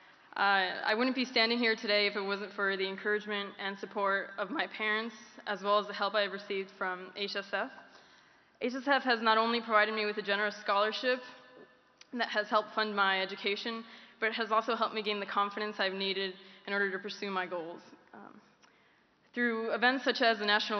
Uh, I wouldn't be standing here today if it wasn't for the encouragement and support of my parents, as well as the help I've received from HSF. HSF has not only provided me with a generous scholarship that has helped fund my education, but it has also helped me gain the confidence I've needed in order to pursue my goals. Um, through events such as the National